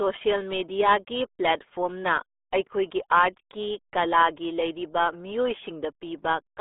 social ꯃꯦꯗꯤꯌꯥꯒꯤ ꯄ꯭ꯂꯦꯠꯐꯣꯔꯝꯅ ꯑꯩꯈꯣꯏꯒꯤ ꯑꯥꯔꯠꯀꯤ ꯀꯂꯥꯒꯤ ꯂꯩꯔꯤꯕ ꯃꯤꯑꯣꯏꯁꯤꯡꯗ ꯄꯤꯕ